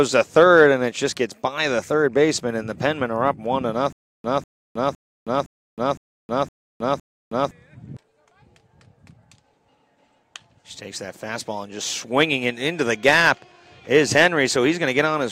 to third and it just gets by the third baseman and the Penmen are up one to nothing She takes that fastball and just swinging it into the gap is Henry. So he's going to get on his